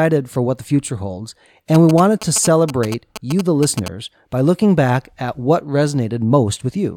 excited for what the future holds, and we wanted to celebrate you, the listeners, by looking back at what resonated most with you.